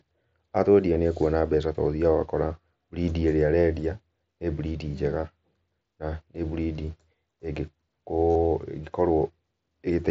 Atwendia nĩ ekuona mbeca tondũ ũthiaga ũgakora, breed i ĩrĩa arendia nĩ breed njega. Na, nĩ breed i ĩngĩkorwo